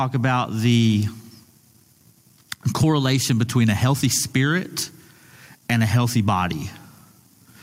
talk about the correlation between a healthy spirit and a healthy body.